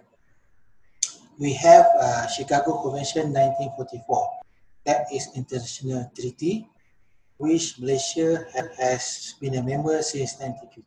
We have uh, Chicago Convention 1944. That is international treaty which Malaysia has been a member since 1958,